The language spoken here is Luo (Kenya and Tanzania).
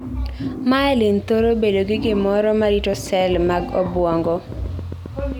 Myelin thoro bedo gi gimoro ma rito sel mag obwongo.